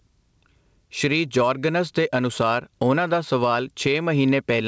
ਸ੍ਰੀ Jorgens ਦੇ ਅਨੁਸਾਰ, ਉਨ੍ਹਾਂ ਦਾ ਸਵਾਲ ਛੇ ਮਹੀਨੇ ਪਹਿਲਾਂ